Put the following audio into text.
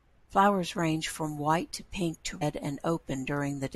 Flowers range from white to pink to red and open during the